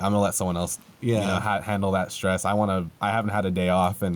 I'm gonna let someone else, yeah. you know, ha- handle that stress. I want to. I haven't had a day off in